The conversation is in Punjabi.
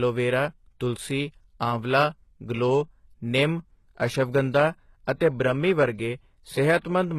ਐਲੋਵੇਰਾ, ਤੁਲਸੀ, ਆਂਵਲਾ, ਗਲੋਅ, ਨਿਮ, ਅਸ਼ਵਗੰਧਾ ਅਤੇ ਬ੍ਰਹਮੀ ਵਰਗੇ ਸਿਹਤਮੰਦ